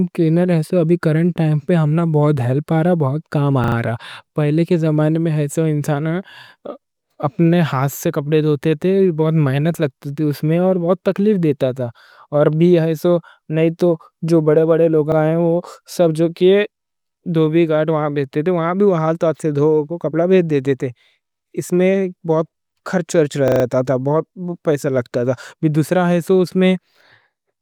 کلینر ابھی کرنٹ ٹائم پہ ہمنا بہت ہیلپ آرہا، بہت کام آرہا پہلے کے زمانے میں انسان اپنے ہاتھ سے کپڑے دھوتے تھے، بہت محنت لگتی تھی اور بہت تکلیف رہتی تھی اور بھی جو بڑے بڑے لوگ، سب جو کیے، دھوبی گھاٹ وہاں بھی، وہاں بھی، وہاں ہاتھ سے کپڑا دھوتے تھے اس میں بہت خرچ رہتا تھا، بہت پیسہ لگتا تھا دوسرا ہے سو، اس میں